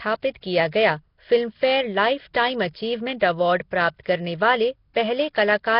स्थापित किया गया फिल्मफ़ेयर लाइफ़टाइम अचीवमेंट अवार्ड प्राप्त करने वाले पहले कलाकार